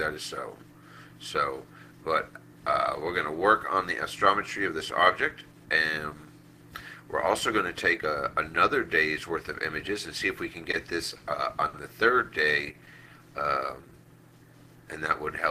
that is so. So, but uh, we're going to work on the astrometry of this object and um, we're also going to take a, another day's worth of images and see if we can get this uh, on the third day um, and that would help